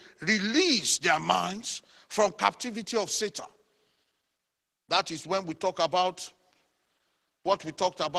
release their minds from captivity of Satan. That is when we talk about what we talked about